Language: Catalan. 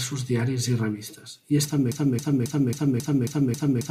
diversos diaris i revistes, i és també radiofònic.